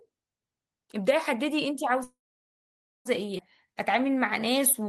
ابداي حددي انت عاوزه ايه اتعامل مع ناس